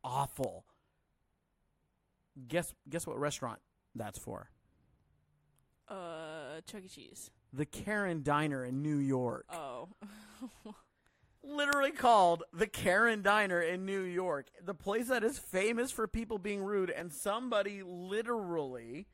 awful. Guess guess what restaurant that's for? Uh, Chuck E. Cheese. The Karen Diner in New York. Oh. literally called the Karen Diner in New York, the place that is famous for people being rude, and somebody literally